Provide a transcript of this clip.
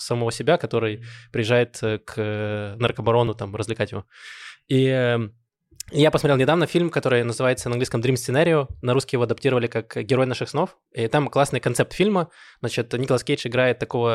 самого себя, который приезжает к наркобарону там развлекать его. И я посмотрел недавно фильм, который называется на английском Dream Scenario. На русский его адаптировали как Герой наших снов. И там классный концепт фильма. Значит, Николас Кейдж играет такого